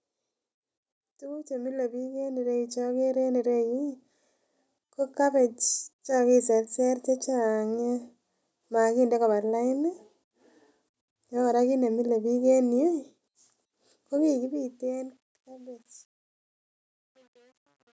Tukuk chemile bik en ireyuu cheokere en ireyuu iih ko cabbage chekakiserser che Chang nia makinde koba laini ako Koraa kit nemile bik en yuu iih ko kii kipiten cabbage wany tos kikuren